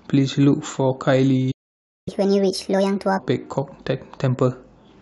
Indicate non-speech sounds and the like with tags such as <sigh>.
Please Look For Kailey when YOU REACH Loyang Tua Pek Kong <unintelligible> Temple